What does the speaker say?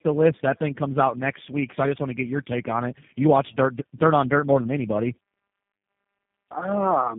the list? That thing comes out next week, so I just want to get your take on it. You watch dirt dirt on dirt more than anybody. Ah oh,